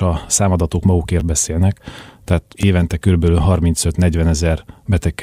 a számadatok magukért beszélnek, tehát évente kb. 35-40 ezer beteg